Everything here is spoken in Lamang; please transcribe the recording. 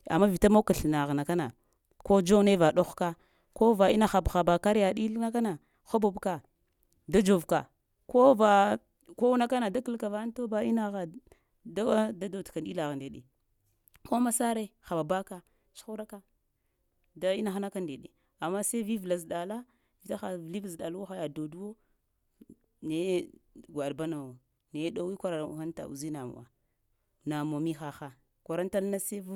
Amma vita maŋka slanaghna kana ko dzoŋe va ɗohka ko va ina hab-haba karya diline kana habobka da dzvka ko va kowna kano da kalka va naŋto ba ina gha da dodka ina dilahg nde neɗe ko masare haba baka stukraka da inahanaka nda neɗee amma sai vivla zɗdla vita ha vle zɗlawo ha yaɗ doduwa naye gwaɗ banawo naye ɗowee kwarawan ta uzina muwa namuwa mihaha kwarantalna sai